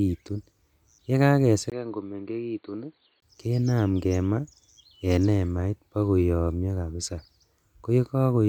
ye kakeseke komengekitun ii kenam kemaa en emait bo koyomio kabisa, koyekokoyomio